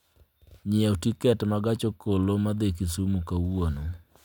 Nyiew tiket ma gach okoloma dhi Kisumu kawuono